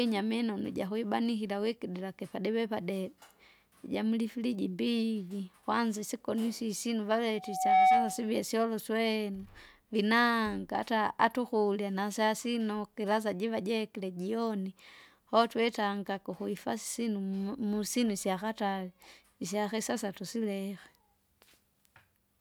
inyama inunu ijakuibanikira wikidira kipadebe padebe ijalimurifiriji mbivi, kwanza isiko nuisisi nuvalete isaka syosa sivie syove uswenu, vinanga ata- ataukurya nasasino kilaza jiva jekile jioni. Wotwitanga kuhuifasinu mu- mu- musini isyakatali, isyakisasa tusileha.